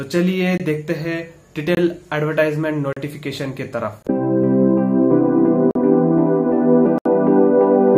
चलिए देखते हैं डिटेल एडवर्टाइजमेंट नोटिफिकेशन के तरफ